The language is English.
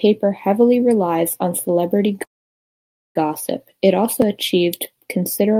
paper heavily relies on celebrity gossip, it also achieved considerable